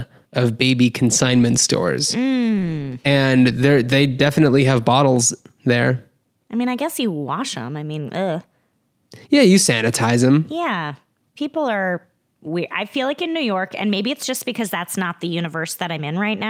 of baby consignment stores, mm. and they they definitely have bottles there. I mean, I guess you wash them. I mean, ugh. Yeah, you sanitize them. Yeah, people are weird. I feel like in New York, and maybe it's just because that's not the universe that I'm in right